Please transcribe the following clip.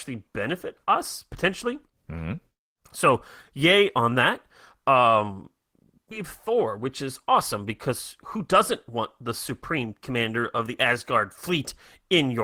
benefit us potentially. Mm-hmm. So, yay on that. Um, save Thor, which is awesome because who doesn't want the supreme commander of the Asgard fleet in your